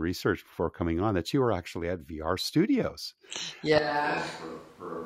research before coming on that you were actually at VR Studios. Uh, yeah. Uh, for, for, for,